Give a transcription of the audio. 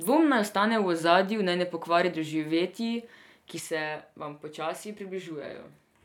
Dvom naj ostane v ozadju, naj ne pokvari doživetij, ki se vam počasi približujejo.